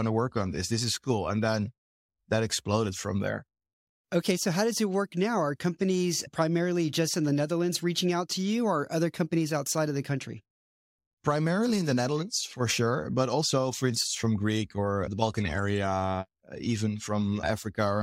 to work on this. This is cool. And then that exploded from there. Okay, so how does it work now? Are companies primarily just in the Netherlands reaching out to you or other companies outside of the country? Primarily in the Netherlands, for sure, but also, for instance, from Greek or the Balkan area, even from Africa or